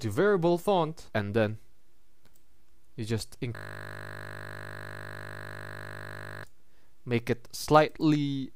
to variable font and then you just increase make it slightly